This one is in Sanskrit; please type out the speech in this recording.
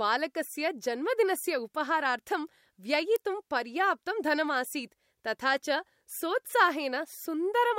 बालकस्य जन्मदिनस्य उपहारार्थं व्ययितुं पर्याप्तं धनम् आसीत्, तथा च सोत्साहेन सुन्दरम्